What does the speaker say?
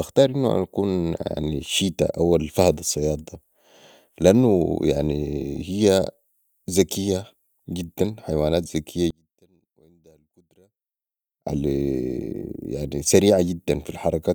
فبختار انو أنا اكون شيتا او الفهد الصياد ده لأنو يعني هي زكيه جدا حيوانات زكيه جدا وعندها القدرة علي سريعة جدا في حركتا